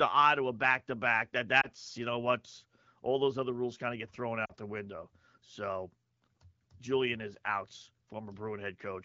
to Ottawa back to back, that that's, you know, what's all those other rules kind of get thrown out the window. So Julien is out, former Bruin head coach.